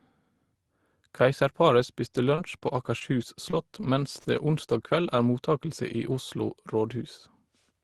Keiserparet spiste lunsj på Akershus slott, mens det onsdag kveld er mottakelse i Oslo rådhus.